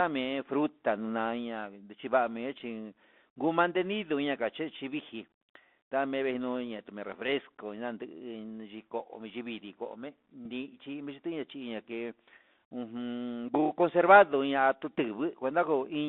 dame fruta naya chiva'a mejin ngu mantenido ña'a ngache cheriji, ndeme meyuyanani kuu refresco nande yiko'o, yivii ndikome ndichi chimeya chiya ye'e ngu conservadoña ndute ngui cuenta nguu iin